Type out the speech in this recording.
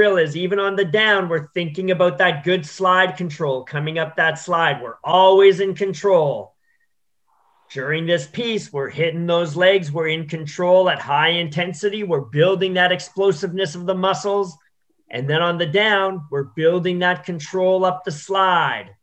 drill is even on the down, we're thinking about that good slide control coming up that slide. We're always in control. During this piece, we're hitting those legs. We're in control at high intensity. We're building that explosiveness of the muscles. And then on the down, we're building that control up the slide,